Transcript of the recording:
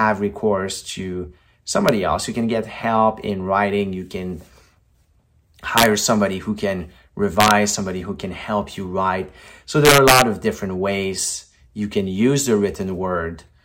have recourse to somebody else. You can get help in writing. You can hire somebody who can revise, somebody who can help you write. So there are a lot of different ways you can use the written word